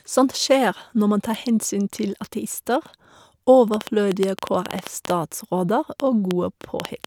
Sånt skjer når man tar hensyn til ateister, overflødige KrF-statsråder og gode påhitt.